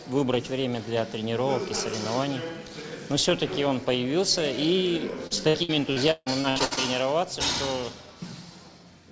выбрать время для тренировок и соревнований. Но все-таки он появился и с таким энтузиазмом начал тренироваться, что